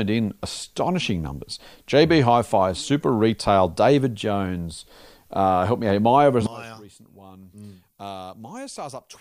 in astonishing numbers. JB mm. Hi-Fi, Super Retail, David Jones. Uh, help me out. Myer was the most recent one. Mm. Uh, Myer sales up